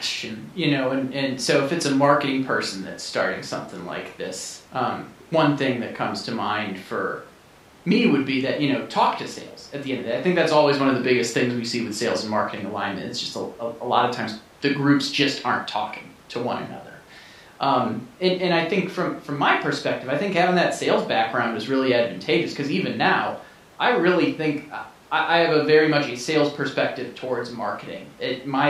question. You know, and and so if it's a marketing person that's starting something like this, um, one thing that comes to mind for me would be that you know talk to sales at the end of the day. I think that's always one of the biggest things we see with sales and marketing alignment. It's just a, a, a lot of times the groups just aren't talking to one another. Um, and and I think from from my perspective, I think having that sales background is really advantageous because even now, I really think uh, I, I have a very much a sales perspective towards marketing. It my